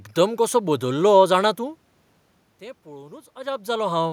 एकदम कसो बदल्लो जाणा तूं? तें पळोवनूच अजाप जालों हांव.